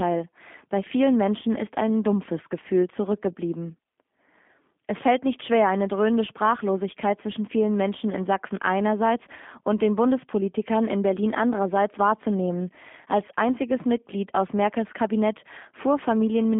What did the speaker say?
bei vielen Menschen ist ein dumpfes Gefühl zurückgeblieben. Es fällt nicht schwer, eine dröhnende Sprachlosigkeit zwischen vielen Menschen in Sachsen einerseits und den Bundespolitikern in Berlin andererseits wahrzunehmen. Als einziges Mitglied aus Merkels Kabinett fuhr Familienministerin